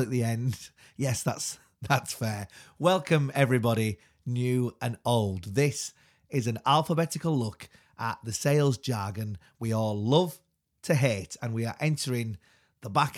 at the end. Yes, that's that's fair. Welcome everybody, new and old. This is an alphabetical look at the sales jargon we all love to hate, and we are entering the back